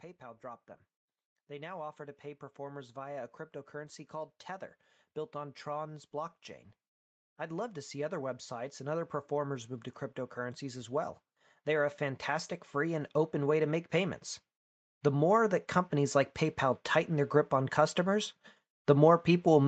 PayPal dropped them. They now offer to pay performers via a cryptocurrency called Tether, built on Tron's blockchain. I'd love to see other websites and other performers move to cryptocurrencies as well. They are a fantastic free and open way to make payments the more that companies like PayPal tighten their grip on customers, the more people will